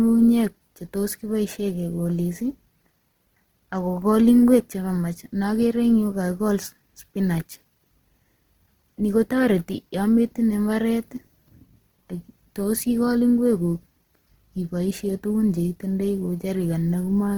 ng'ung'unyek che tos kiboisie kegolis ak kogol ingwek che kamach ne ogere en yu kagikol spinach. Ni kotoreti yon metinye mbaret, tos igol ngweguk iboisien tugun che itindoi kou jerican